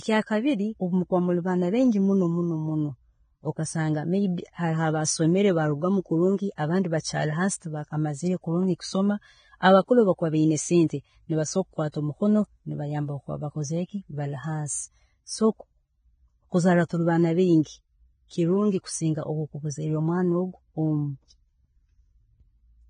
ekyakabiri obu mukuba muri baana baingi muno muno muno, okasanga may be haroho abasomere barugamu kulungi, abandi bakyaari hansi tibakamazire kurungi kusoma, abakuru obu bakuba baine sente osobola kusanga nibakwaata hamukono bakayambaho ahari abo abari hansi, so obu mukuba muziirwe muri baana baingi, kirungi kusinga omwana omu